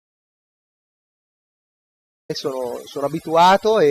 sono, sono abituato e